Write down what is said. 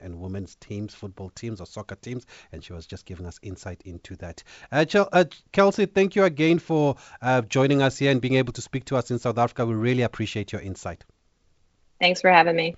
and women's teams, football teams or soccer teams, and she was just giving us insight into that. Uh, Chel- uh, Kelsey, thank you again for uh, joining us here and being able to speak to us in South Africa. We really appreciate your insight. Thanks for having me.